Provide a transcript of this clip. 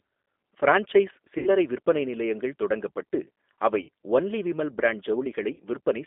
franchise சில்லறை விற்பனை நிலையங்கள் தொடங்கப்பட்டு அவை ஒன்லி விமல் பிராண்ட் ஜவுளிகளை விற்பனை